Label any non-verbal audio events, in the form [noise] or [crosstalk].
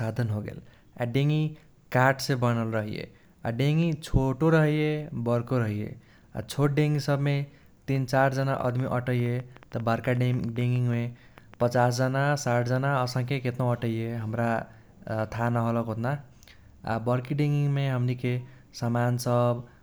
साधन होगेल । आ देंगी काठसे बनल रहैये । आ देंगी छोटो रहैये बर्को रहैये । आ छोट देंगी सबमे तीन चार जाना अदमी अटैये त बर्का [unintelligible] देंगीमे पाचास जाना साठ जाना असंके केतनो अटैये हम्रा [hesitation] थाह न होलक ओत्ना। आ बर्कि देंगीमे हमनीके समान सब